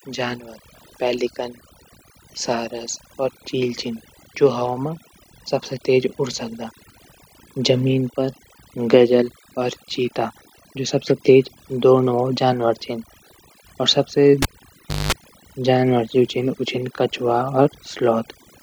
जानवर पैलिकन सारस और चील छन। हवा मा सबसे तेज उडी सकदन। जमीन पर गजल चीता सबसे तेज दौण वलू जानवर छन।।सबसे जानवर जू छन। कछुआ और. स्लाथ।